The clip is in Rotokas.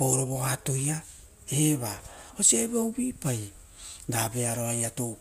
voeavo vo atoia evoa uvuipai na veroaia toupape